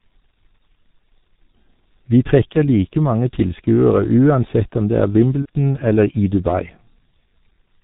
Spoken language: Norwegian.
Vi trekker like mange tilskuere uansett om det er Wimbledon eller i Dubai.